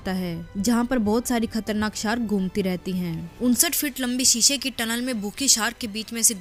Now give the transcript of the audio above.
है जहाँ पर बहुत सारी खतरनाक शार्क घूमती रहती है उनसठ फीट लंबी शीशे की टनल में भूखी शार्क के बीच में से